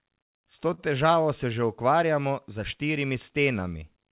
S to težavo se že ukvarjamo, za štirimi stenami.